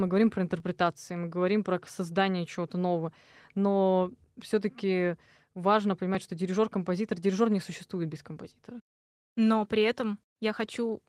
мы говорим про интерпретации, мы говорим про создание чего-то нового, но все-таки важно понимать, что дирижер-композитор, дирижер не существует без композитора. Но при этом я хочу